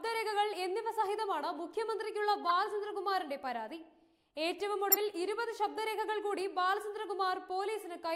ശബ്ദരേഖകൾ എന്നിവ സഹിതമാണ് മുഖ്യമന്ത്രിക്കുള്ള ബാലചന്ദ്രകുമാറിന്റെ പരാതി ഏറ്റവും ഒടുവിൽ ഇരുപത് ശബ്ദരേഖകൾ കൂടി ബാലചന്ദ്രകുമാർ പോലീസിന്